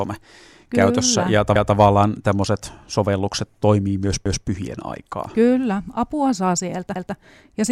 Kyllä. käytössä. Ja tavallaan tämmöiset sovellukset toimii myös pyhien aikaa. Kyllä, apua saa sieltä. Ja